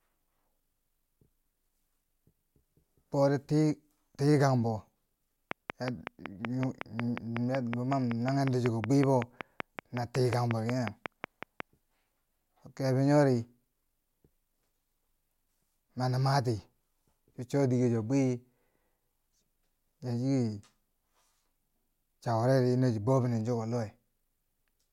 bori ti tikangbo, La- m- m- m ba mam nanghen ti shi ko bwi bo na tikangbo kangheu, kebo nyori mani mati, cho dike chuwo bwi yaa chi chawarati na boh binen chiko loh we.